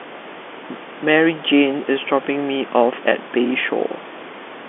Maryjane is dropping me off at Bayshore